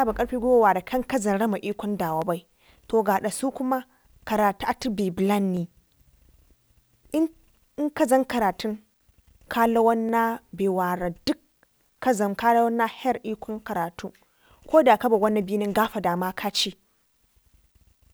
karfin gwiwa wara ka dlam rama i'kin dawa to gaɗasu kuma karatu atu be blan ne inka dlam karatun ka dina bewara dik dlama lawan na herr i'kun karatu koda kaba wana binen gafa da maka ci